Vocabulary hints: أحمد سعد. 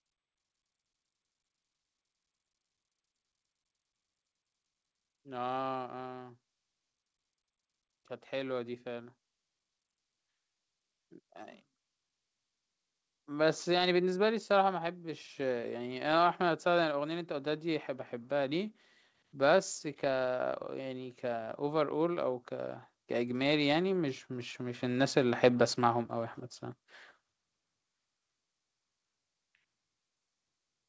اه اه كانت حلوة دي فعلا بس يعني بالنسبة لي الصراحة ما احبش يعني انا احمد سعد يعني الاغنية اللي انت قلتها دي أحب- بحبها ليه بس ك يعني ك اوفر اول او ك... كاجمالي يعني مش مش مش الناس اللي احب اسمعهم او احمد سعد